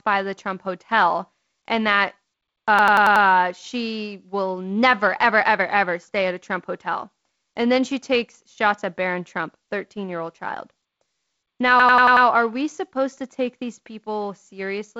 by the trump hotel and that uh, she will never ever ever ever stay at a trump hotel and then she takes shots at barron trump 13 year old child now, are we supposed to take these people seriously?